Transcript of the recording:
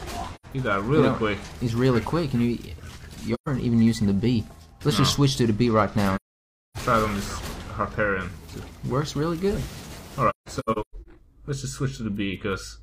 He got really you know, quick. He's really quick, and you you aren't even using the Bee. Let's no. just switch to the Bee right now Let's try on this Harparian. Works really good. All right, so let's just switch to the Bee because